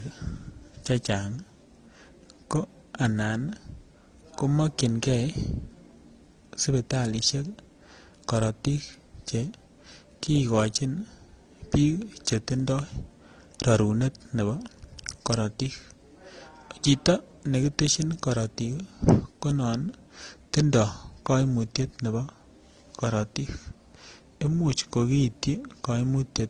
chechangi ko anan komokingee sipitalishek korotik che kikochin bik chetindo rorunet nebo korotik, chito nekiteshin korotik komonut tindo koimutyet nebo korotik imuch kokiityi koimutyet